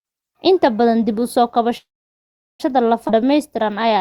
Inta badan, dib u soo kabashada lafaha dhamaystiran ayaa